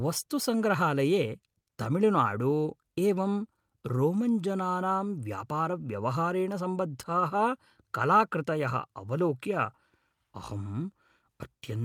वस्तुसङ्ग्रहालये तमिळुनाडु एवं रोमन्जनानां व्यापारव्यवहारेण सम्बद्धाः कलाकृतयः अवलोक्य अहम् अत्यन्तं